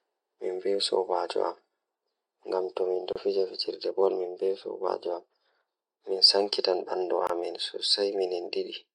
ndiyam njiddaade nguurndam ngam sabu rewɓe. Ko njiddaade njiddaade goɗɗo sabu rewɓe njiddaade